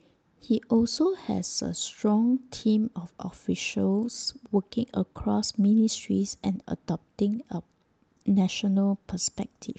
he also has A strong team of officials working across ministries and adopting A national perspective